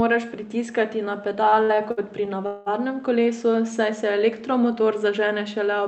moraš pritiskati na pedale kot pri navadnem kolesu, saj se elektromotor zažene šele